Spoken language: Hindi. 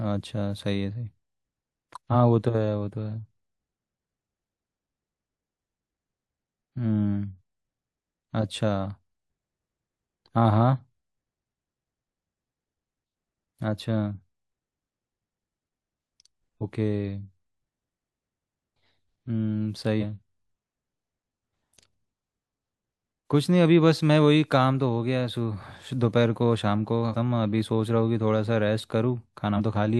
अच्छा सही है सही हाँ वो तो है वो तो है हम्म अच्छा हाँ हाँ अच्छा ओके हम्म सही है कुछ नहीं अभी बस मैं वही काम तो हो गया सु सु- दोपहर को शाम को ख़त्म अभी सोच रहा हूँ कि थोड़ा सा रेस्ट करूँ खाना तो खा लिया